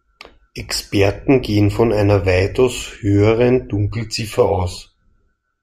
Experten gehen von einer weitaus höheren Dunkelziffer aus.